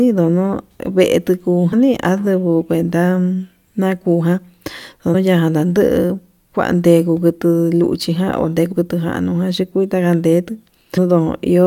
nidón vetuu nujani nduu kuenta nakuján, odoya'a naduu kuandengu kutu luu chindan onde kukutuján jan nukuta nannguetu nondon iho